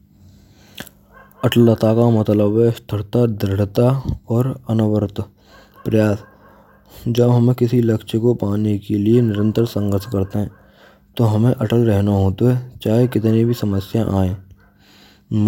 Atlata ka matlab h stharta dhradta aur anavarta prayas. Jab hame kisi lakshya ko pane ke liye niyatrat sangharsh krte h to hame atal rhno hot h chahe kitni bhi samasya aye.